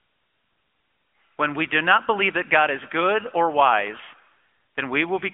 When we do not believe that God is good or wise, then we will